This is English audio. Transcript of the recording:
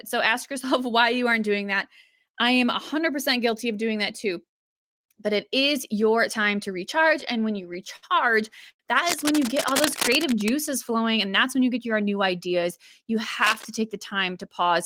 So ask yourself why you aren't doing that. I am 100% guilty of doing that too but it is your time to recharge. And when you recharge, that is when you get all those creative juices flowing. And that's when you get your new ideas. You have to take the time to pause.